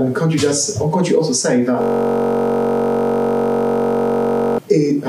and can't you just or can't you also say that it,